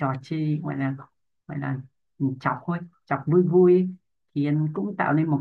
trò chơi gọi là gọi là chọc thôi chọc vui vui ấy. thì em cũng tạo nên một